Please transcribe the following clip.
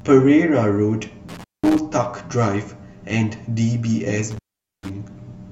Pereira Road Toh Tuck Drive and D B S